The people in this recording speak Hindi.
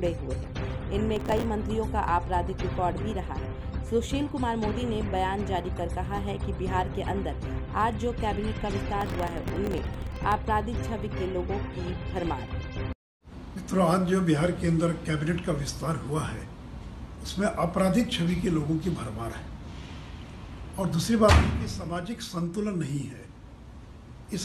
जुड़े हुए हैं इनमें कई मंत्रियों का आपराधिक रिकॉर्ड भी रहा है सुशील कुमार मोदी ने बयान जारी कर कहा है कि बिहार के अंदर आज जो कैबिनेट का विस्तार हुआ है उनमें आपराधिक छवि के लोगों की भरमार मित्रों आज जो बिहार के अंदर कैबिनेट का विस्तार हुआ है उसमें आपराधिक छवि के लोगों की भरमार है और दूसरी बात कि सामाजिक संतुलन नहीं है इस